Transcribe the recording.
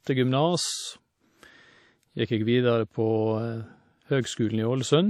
Etter gymnas gikk jeg videre på Høgskulen i Ålesund.